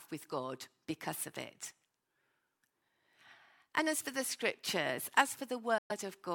with God because of it. And as for the scriptures, as for the word of